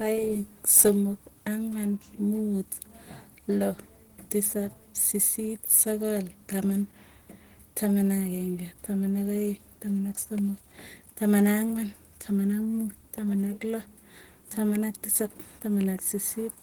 aeng, somok, angwan, muut, loo, tisap, sisit, sokol, taman, ak ageng'e, ak aeng. ak somok, ak angwan, ak mut, ak loo, ak tisap, ak sisit,